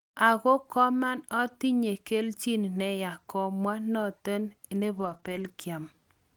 ako koman atinyen keljin neya" komwa notin nebo Belgium.